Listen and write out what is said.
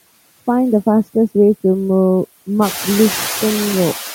find the fastest way to move Mugliston Road